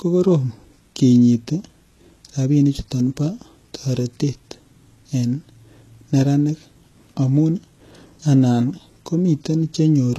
ko korom kinyite kinyite rabinik chuton bo toretet en neranik amuun anan komiten chenyoru